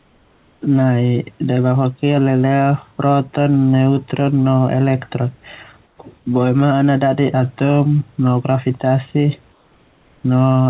dasar leleo proton, neutron no elektron boema ana dadi atom no grafitasi